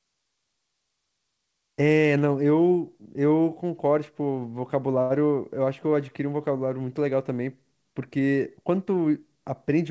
É, não, eu, eu concordo, tipo, vocabulário, eu acho que eu adquiri um vocabulário muito legal também, porque quando tu aprende de